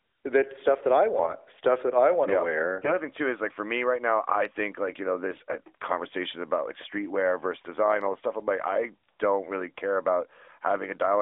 that stuff that I want, stuff that I want to yeah. wear. The other thing too is like for me right now, I think like you know this uh, conversations about like streetwear versus design, all this stuff. I'm like I don't really care about having a dialogue